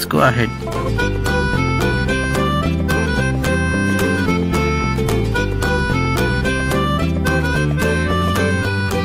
go ahead.